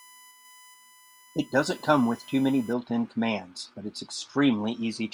It doesn't come with too many built-in commands, but it's extremely easy